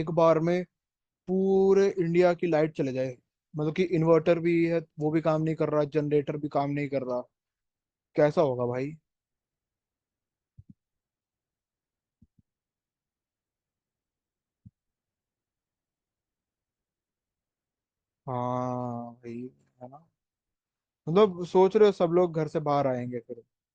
एक बार में पूरे इंडिया की लाइट चले जाए मतलब कि इन्वर्टर भी है वो भी काम नहीं कर रहा जनरेटर भी काम नहीं कर रहा कैसा होगा भाई हाँ भाई है ना मतलब सोच रहे हो सब लोग घर से बाहर आएंगे फिर